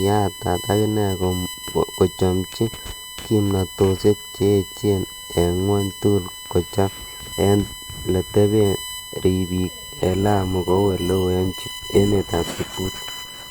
kiyatat akine kochomchi kimtonosiek che echen en gwony tugul kochob ele teben ribik en Lamu kou eleu en emetab Jibuti.